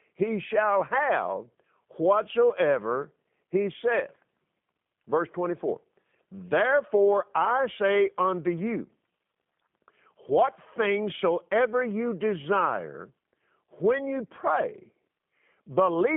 he shall have whatsoever he saith. Verse 24 Therefore I say unto you, what things soever you desire, when you pray, Believe